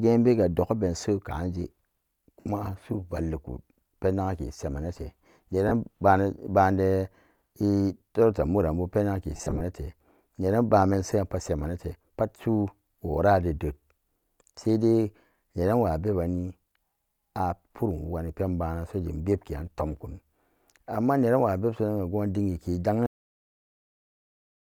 wagenbega dog'abense ka'anje kuma su'u valliku pennazunke semennate neran ba'ande litrakto meurenbo penngugnke semenate neran ba'an ben se'an pat semenete pat su'u woraje ded saidai neranwa bebbanni a purum wugani pend bananso dim bebke'an tamkumi amma neran wa bebso'an go'on dingike danglanani